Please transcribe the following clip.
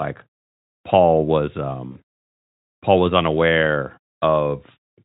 like Paul was um Paul was unaware of